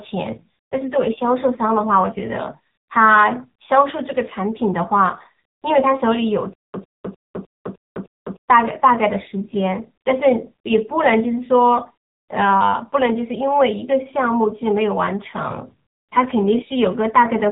钱。但是作为销售商的话，我觉得他销售这个产品的话。因为他手里有大概大概的时间，但是也不能就是说，呃，不能就是因为一个项目就是没有完成，他肯定是有个大概的